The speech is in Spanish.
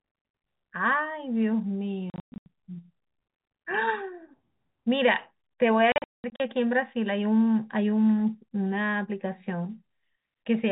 Ay, Dios mío. ¡Ah! Mira, te voy a decir que aquí en Brasil hay un, hay un, una aplicación que se